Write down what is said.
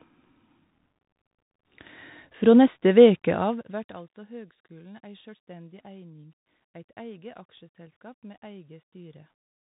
Frå neste veke av vert altså høgskulen ei sjølvstendig eining, eit eige aksjeselskap med eige styre.